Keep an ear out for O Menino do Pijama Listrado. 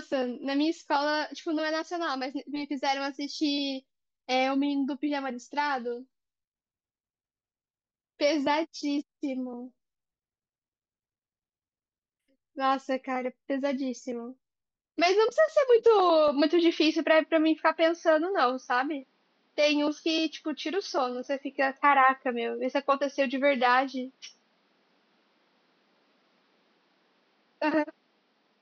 Nossa, na minha escola, tipo, não é nacional, mas me fizeram assistir é, O Menino do Pijama Listrado. Pesadíssimo. Nossa, cara, pesadíssimo. Mas não precisa ser muito, muito difícil pra, pra mim ficar pensando, não, sabe? Tem uns que, tipo, tira o sono, você fica, caraca, meu, isso aconteceu de verdade.